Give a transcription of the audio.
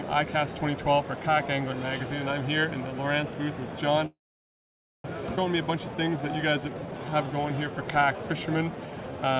ICAST 2012 for Kayak Angler Magazine. And I'm here in the Lowrance booth with John. showing me a bunch of things that you guys have going here for kayak fishermen.